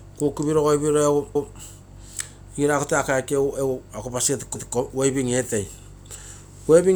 kommau to inakoipei